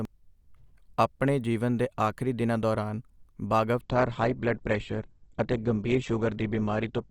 ਆਪਣੇ ਜੀਵਨ ਦੇ ਆਖਰੀ ਦਿਨਾਂ ਦੌਰਾਨ, ਬਾਗਾਵਥਾਰ ਹਾਈ ਬਲੱਡ ਪ੍ਰੈਸ਼ਰ ਅਤੇ ਗੰਭੀਰ ਸ਼ੂਗਰ ਦੀ ਬਿਮਾਰੀ ਤੋਂ